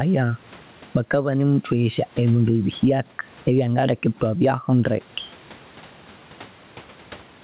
aya bakabanimuthwesya ebindu bihyaka ebyangaleka ithwabyahu ndeke